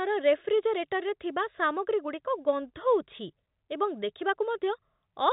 ରେଫ୍ରିଜରେଟରରେ ଥିବା ସାମଗ୍ରୀଗୁଡ଼ିକ ଗନ୍ଧଉଛି ଏବଂ ଦେଖିବାକୁ ମଧ୍ୟ